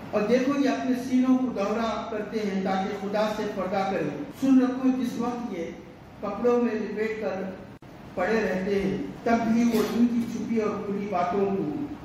और देखो ये अपने सीनों को दौरा करते हैं ताकि खुदा से पर्दा करें सुन रखो जिस वक्त ये कपड़ों में लपेट कर पड़े रहते हैं तब भी वो उनकी छुपी और खुली बातों को